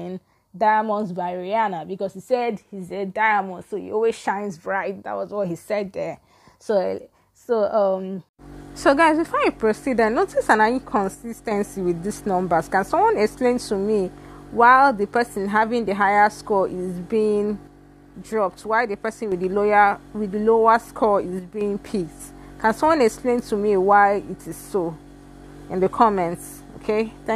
Diamonds by Rihanna because he said he's a diamond, so he always shines bright. That was what he said there. So so um so guys, before I proceed, I notice an inconsistency with these numbers. Can someone explain to me why the person having the higher score is being dropped, why the person with the lower with the lower score is being picked? Can someone explain to me why it is so? In the comments, okay?